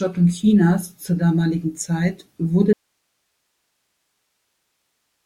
Abschottung Chinas zur damaligen Zeit, wurde